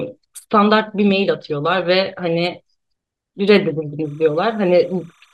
standart bir mail atıyorlar ve hani reddedildiniz diyorlar. Hani